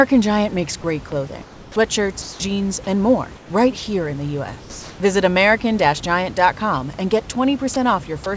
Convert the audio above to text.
Giant makes great clothing, sweatshirts, jeans, and more right here in the U.S. Visit American Giant.com and get 20% off your first